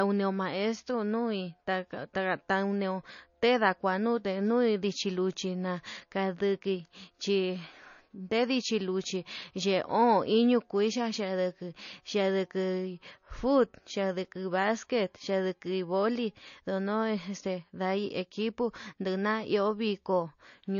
maestro nui taka taunion, tenda kuanuti nui ndichi luchi na'a andukui chí ndedi chikuchi ndeon iño kuixhia cha'a ndukuu yanduku fut, chaduku basquet xhandukui boli ndonoi este ndai equipo nduna iho viko,